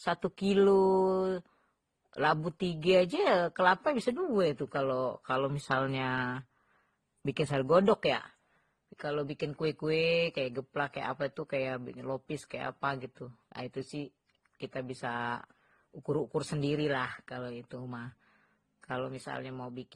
satu kilo, labu tiga aje. kelapa bisa due tuh ye kalo misalnye bikin sayur godog ya, kalo bikin kue kue kayak geplak kayak apa tu, kayak lopis, kita bisa ukur ukur sendiri lah, kalo itu mah, kalo misalnye mau bikin